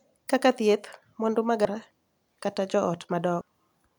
Kaka thieth, mwandu mag alwora, kata jo ot madongo,